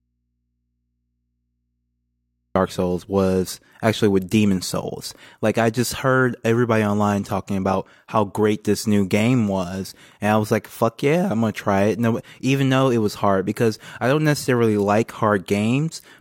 Dark Souls was actually with Demon Souls. Like I just heard everybody online talking about how great this new game was, and I was like, "Fuck yeah, I'm gonna try it." No, even though it was hard because I don't necessarily like hard games,